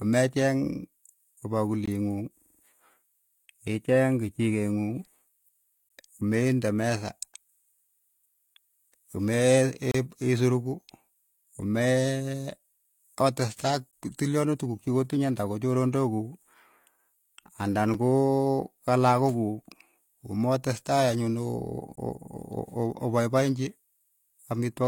me cheeng ki pakuliing'ung, icheeng kichikeet ng'ung ko mende mesa, kome ip isuruku, komee otestai ak tilyonutik kuk cho kotinye anda konyorondok kuuk, andan koo ka lakook kuk, komotestai anyun o- o- o paipaenchi amitwogik